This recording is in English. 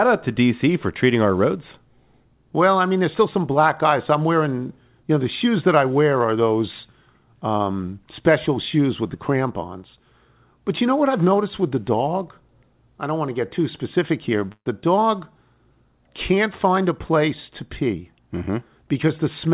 out to DC for treating our roads. Well, I mean, there's still some black eyes. I'm wearing, you know, the shoes that I wear are those um, special shoes with the crampons. But you know what I've noticed with the dog? I don't want to get too specific here, but the dog can't find a place to pee mm-hmm. because the